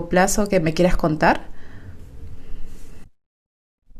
plazo que me quieras contar?